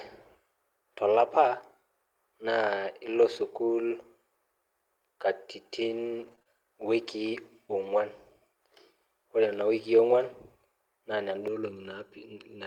tolapa na ilo aukul katitin onguan na ore kuna onguan na